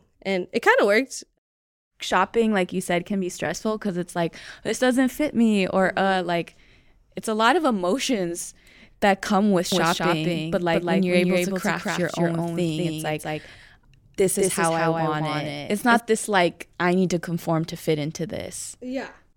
And it kind of worked shopping like you said can be stressful because it's like this doesn't fit me or uh mm-hmm. like it's a lot of emotions that come with shopping but like when you're able to craft your own thing it's like this is how i want it it's not this like i need to conform to fit into this yeah